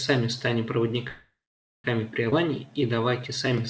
сами станем проводниками преобразований и давайте сами